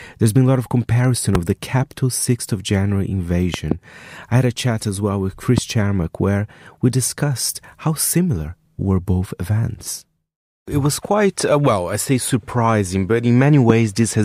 there's been a lot of comparison of the Capitol 6th of January invasion. I had a chat as well with Chris Chermak where we discussed how similar were both events. It was quite, uh, well, I say surprising, but in many ways this has